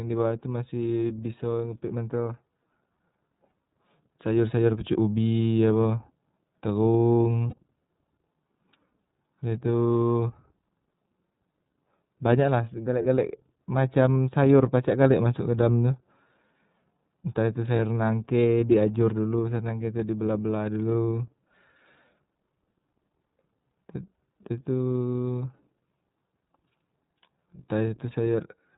dibawah tu masih biso ngepek man tu sayor- sayor pucok ubi apo, tehong, dah tu banyak lah segalek- galek macam sayor pacek galek masok ke dalam tu, ntah itu sayor nangke diajor dulu sayor nangke tu dibelah- belah dolo, da dah tu ntah itu sayor